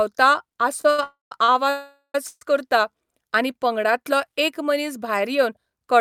व्हांवता आसो आवाज करता, आनी पंगडांतलो एक मनीस भायर येवन